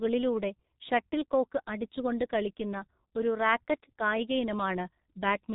മുകളിലൂടെ shuttle cock അടിച്ചുകൊണ്ട് കളിക്കുന്ന ഒരു റാക്കറ്റ് കായിക ഇനമാണ് ബാഡ്മിന്റൺ.